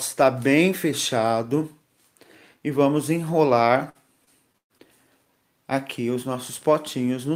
está bem fechado e vamos enrolar aqui os nossos potinhos nos